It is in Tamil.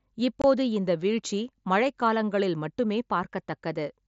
இப்போது இந்த வீழ்ச்சி மழைக்காலங்களில் மட்டுமே பார்க்கத்தக்கது.